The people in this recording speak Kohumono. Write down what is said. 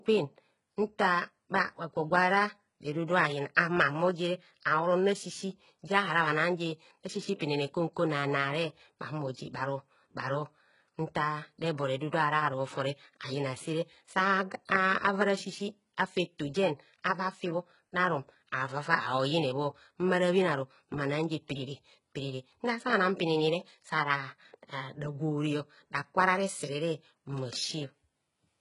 kwen ntar bha agwo gwara idudu ayina ahumo ahumo jere auron rasisi jahara bhanan je rasisi pinere kon kon nana re bhahumo je bharo bharo nta rebo redudu ara harofore ayina se sa a a ava rasisi afi eto jen ava fibho rarum avava aoyine bho mma rabhenaru bhananje piriri piriri nta sa nan piriri re sa ra ra ragwore raku ara reserere mmasi.